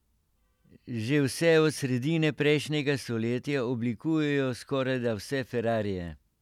Že vse od sredine prejšnjega stoletja oblikujejo skorajda vse ferrarije.